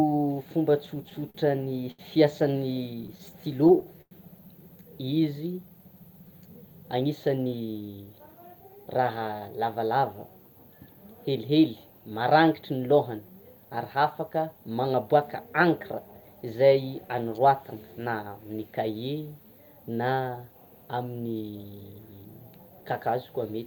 fomba tsotsotra ny fiasan'ny stylo: izy anisan'ny raha lavalava, helihely, maragnitra ny lohany; ary afaka manaboaka encre izay afaka hanoratana izay amin' ny cahier, na amin' ny kakazo koa mety